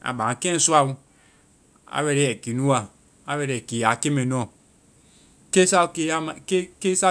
A baŋ a keŋ sɔa o. ready ai kii nu wa. A ready ai kii a keŋ mɛ nu ɔ. Keisa